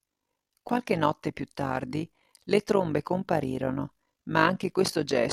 Qualche notte più tardi le trombe comparirono ma anche questo